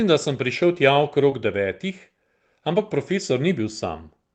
da sem prišel tja okrog devetih, ampak profesor ni bil sam.